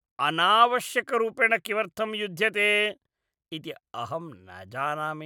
अनावश्यकरूपेण किमर्थं युध्यते इति अहं न जानामि।